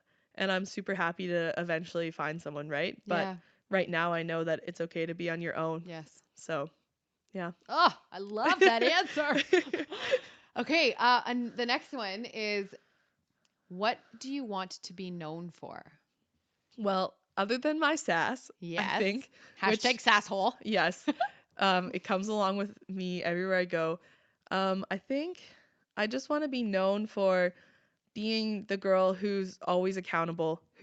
and i'm super happy to eventually find someone right but yeah right now I know that it's okay to be on your own. Yes. So, yeah. Oh, I love that answer. okay, uh, and the next one is what do you want to be known for? Well, other than my sass, yes. I think hashtag which, sasshole. Yes, um, it comes along with me everywhere I go. Um, I think I just want to be known for being the girl who's always accountable,